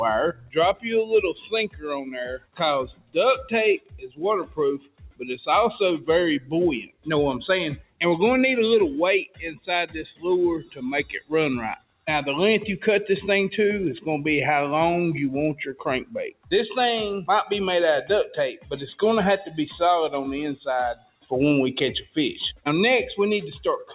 wire. Drop you a little sinker on there cause duct tape is waterproof but it's also very buoyant. Know what I'm saying? And we're gonna need a little weight inside this lure to make it run right. Now the length you cut this thing to is gonna be how long you want your crankbait. This thing might be made out of duct tape, but it's gonna have to be solid on the inside for when we catch a fish. Now next, we need to start